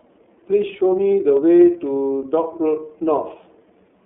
please show me the way to Dock Road North